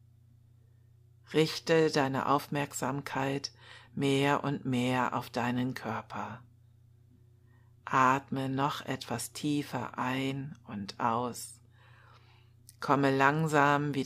richte deine Aufmerksamkeit mehr und mehr auf deinen Körper. Atme noch etwas tiefer ein und aus. Komme langsam